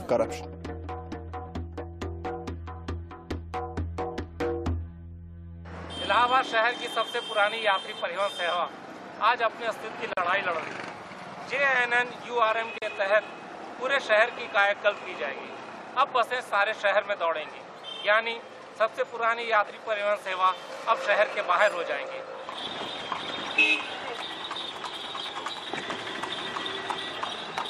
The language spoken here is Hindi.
corruption. इलाहाबाद शहर की सबसे पुरानी यात्री परिवहन सेवा आज अपने अस्तित्व की लड़ाई लड़ रही है J N N U R M के तहत पूरे शहर की कायाकल्प की जाएगी अब बसें सारे शहर में दौड़ेंगी यानी सबसे पुरानी यात्री परिवहन सेवा अब शहर के बाहर हो जाएंगी